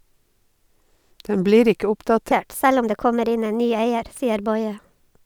Den blir ikke oppdatert, selv om det kommer inn en ny eier, sier Boye.